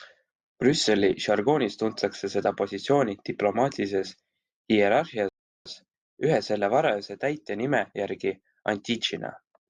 Brüsseli žargoonis tuntakse seda positsiooni diplomaatilises hierarhias ühe selle varase täitja nime järgi antici'na.